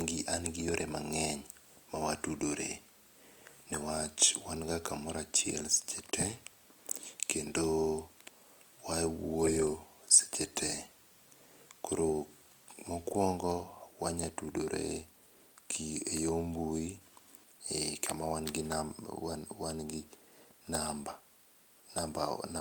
gi yore mang'eny ma watudore ne wach wan ga ka moro achiel seche te kendo wa wuoyo seche te .Koro mokuongo wanya tudore e yo mbui ka ma wan gi namba,